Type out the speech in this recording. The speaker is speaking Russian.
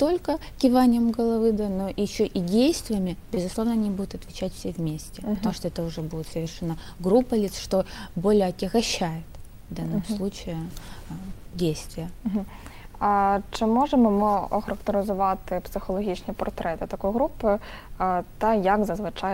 только киванием головы, да, но еще и действиями, безусловно, они будут отвечать все вместе, угу. потому что это уже будет совершенно группа лиц, что более отягощает в данном угу. случае действия. Угу. А чи можемо ми охарактеризувати психологічні портрети такої групи, та як зазвичай